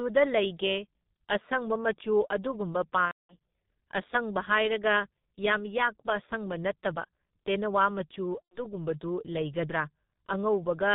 ꯂꯩꯒꯦ? ꯑꯁꯪꯕ ꯃꯆꯨ ꯑꯗꯨꯒꯨꯝꯕ ꯄꯥꯝꯃꯤ, ꯑꯁꯪꯕ ꯍꯥꯏꯔꯒ ꯌꯥꯝ ꯌꯥꯛꯄ ꯑꯁꯪꯕ ꯅꯠꯇꯕ ꯇꯦꯟꯅꯋꯥ ꯃꯆꯨ ꯑꯗꯨꯒꯨꯝꯕꯗꯨ ꯂꯩꯒꯗ꯭ꯔꯥ? ꯑꯉꯧꯕꯒ